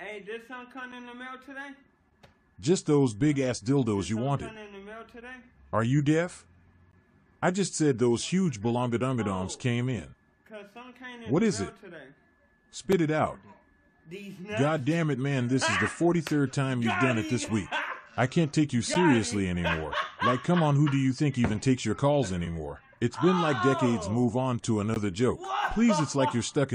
Hey, did something come in the mail today? Just those big-ass dildos you wanted. in the mail today? Are you deaf? I just said those huge balangadangadoms oh, came in. some came in what is it? Today. Spit it out. God damn it, man, this is the 43rd time you've done it this week. I can't take you seriously anymore. Like, come on, who do you think even takes your calls anymore? It's been like decades oh. move on to another joke. Please, it's like you're stuck